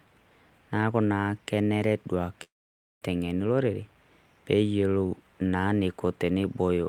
neaku naa kenare duo ake neiteng'eni olorere pee eyiolou naa eneiko teneiboyo